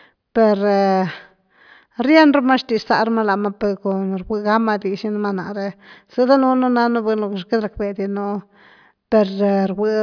per rienrama xdix zarama la rama pe ghu rgugama dixny noma nare, zdanunu nanu buny lo gxliu cat’rak vedinu, per-per